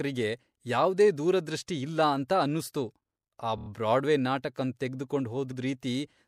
ಯಾವ್ದೇ ದೂರದೃಷ್ಟಿ ಇಲ್ಲ ಅಂತ ಅನ್ನುಸ್ತು. ಆ ಬ್ರಾಡ್ವೇ ನಾಟಕನ್ ತೆಗ್ದುಕೊಂಡ್ ಹೋದ್ ರೀತಿ